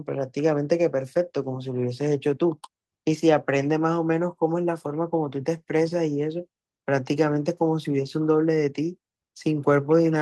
prácticamente que perfecto, como si lo hubieses hecho tú. Y si aprende más o menos cómo es la forma como tú te expresas y eso, prácticamente es como si hubiese un doble de ti, sin cuerpo ni